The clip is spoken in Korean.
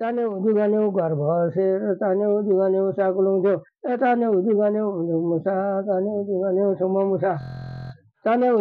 딴에 우주간에 가르바세 딴에 우주간에 사골롱초 딴에 우주간에 엄두무사 딴에 우주간에 소모무사 자네